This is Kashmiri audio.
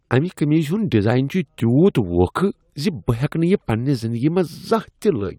امہ قمیٖضہ ہنٛد ڈیزاین چھ تیوٗت ووکھٕ ز بہٕ ہیکہٕ نہٕ یہ پنٛنہ زندگی منٛز زانٛہہ تہ